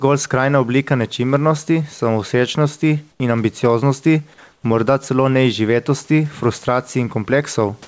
zgolj skrajna oblika nečimrnosti, samovšečnosti in ambicioznosti, morda celo neizživetosti, frustracij in kompleksov?